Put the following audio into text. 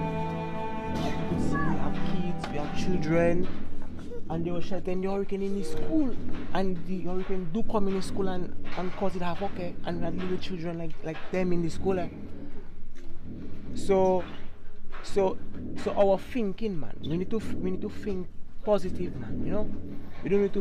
children and they were sheltering the hurricane in the school and the hurricane do come in the school and, and cause it havoc okay? Eh? and have little children like like them in the school eh? so so so our thinking man we need to we need to think positive man you know we don't need to